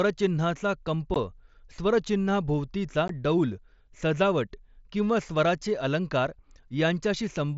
स्वरचिन्हाचा कंप, स्वरचिन्हाभोवतीचा डौल, सजावट किंवा स्वराचे अलंकार यांच्याशी